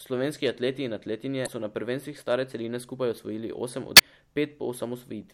Slovenski atleti in atletinje so na prvenstvih stare celine skupaj osvojili osem pet po osamosvojitvi.